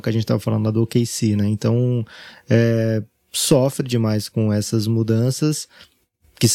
que a gente estava falando lá do OKC, né? Então, é, sofre demais com essas mudanças que